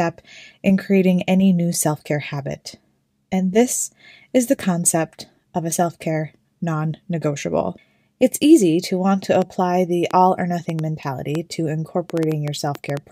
step in creating any new self care habit. And this is the concept of a self care non negotiable. It's easy to want to apply the all or nothing mentality to incorporating your self care